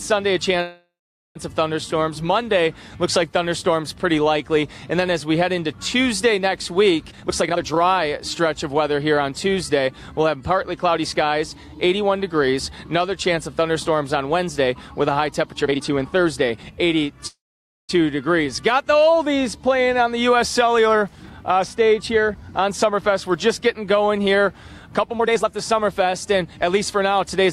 Sunday, a chance of thunderstorms. Monday looks like thunderstorms pretty likely. And then as we head into Tuesday next week, looks like another dry stretch of weather here on Tuesday. We'll have partly cloudy skies, 81 degrees, another chance of thunderstorms on Wednesday with a high temperature of 82, and Thursday, 82 degrees. Got the oldies playing on the U.S. Cellular uh, stage here on Summerfest. We're just getting going here. Couple more days left of Summerfest, and at least for now, today's